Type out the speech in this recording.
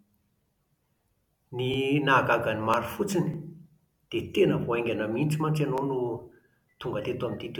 Ny nahagaga ny maro fotsiny dia tena vao haingana mihitsy mantsy ianao no tonga teto amin'ity